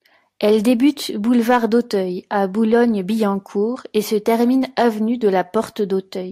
Elle débute boulevard d'Auteuil à Boulogne-Billancourt et se termine avenue de la Porte-d'Auteuil.